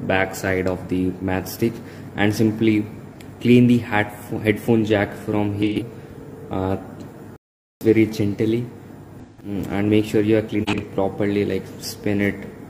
back side of the matchstick and simply clean the headphone jack from here uh, very gently mm, and make sure you are cleaning it properly like spin it